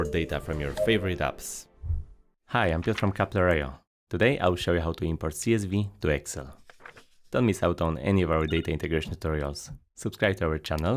data from your favorite apps. Hi, I'm Piotr from Coupler.io. Today I will show you how to import CSV to Excel. Don't miss out on any of our data integration tutorials. Subscribe to our channel